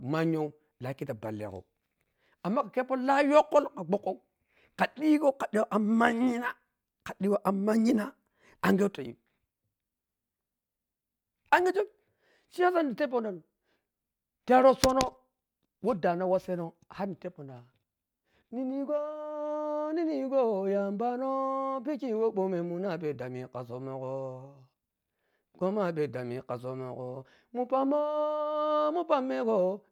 manyho lahkhe ta ballegho amma khakephe lah yhokhol khadhiyho anmanyhina khadhiyho anmanyhina angigye wah tayhim angigyam siyasa nhitephonha ta rhosohnoh wah dhano wassanho harnhitepho nah singing “ninikooo- niniko yambanho pikhiwah bwohmi munna peridami khasommoghoo-khamma peridami khasommoghoo- mùnpemmohhh--. Mùmpemmegho